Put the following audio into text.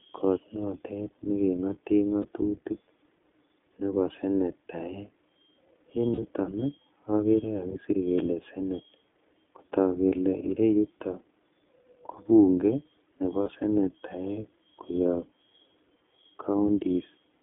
kot notet nekeng'eten ng'atutik ne po senetaek en yuton akere kakisir kele Senate kotok kele ireyuto ko bunge ne po senataek koyop counties